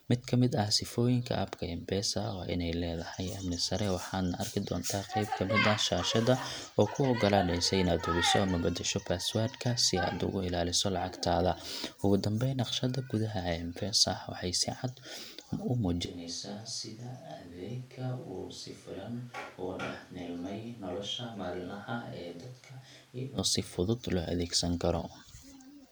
Mid ka mid ah sifooyinka app ka M-Pesa waa inay leedahay amni sare, waxaadna arki doontaa qeyb ka mid ah shaashadda oo kuu ogolaanaysa inaad hubiso ama bedesho password-kaaga si aad ugu ilaaliso lacagtaada. Ugu dambeyn, naqshadda gudaha ee M-Pesa waxay si cad u muujineysaa sida adeegga uu si fiican ugu dhex milmay nolosha maalinlaha ah ee dadka, iyadoo si fudud loo adeegsan karo.